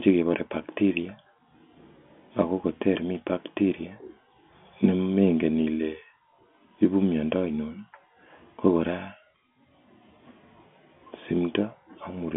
chekebore bacteria ,ako koter mi bacteria nemengen ile ibu miando ainon ii, ko kora simndoo ak